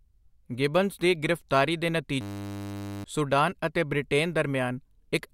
Gibbons ਦੀ ਗ੍ਰਿਫਤਾਰੀ ਦੇ ਨਤੀਜੇ ਸੂਡਾਨ ਅਤੇ ਬ੍ਰਿਟੇਨ ਦਰਮਿਆਨ ਇੱਕ